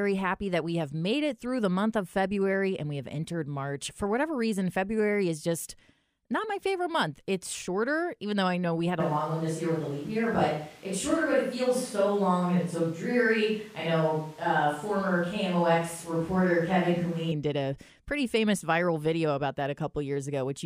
happy that we have made it through the month of February and we have entered March. For whatever reason, February is just not my favorite month. It's shorter, even though I know we had a long one this year with the leap year, but it's shorter, but it feels so long and it's so dreary. I know uh, former KMOX reporter Kevin Killeen did a pretty famous viral video about that a couple years ago, which